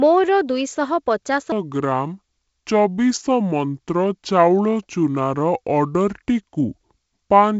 ମୋର ଦୁଇଶହ ପଚାଶ ଗ୍ରାମ୍ ଚବିଶ ମନ୍ତ୍ର ଚାଉଳ ଚୂନାର ଅର୍ଡ଼ର୍‌ଟିକୁ